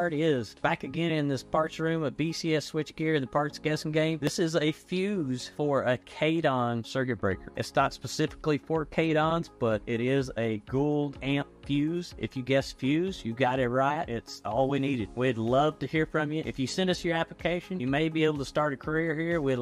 is back again in this parts room of BCS switchgear the parts guessing game. This is a fuse for a Kadon circuit breaker. It's not specifically for Kadons, but it is a Gould amp fuse. If you guess fuse, you got it right. It's all we needed. We'd love to hear from you. If you send us your application, you may be able to start a career here. We'd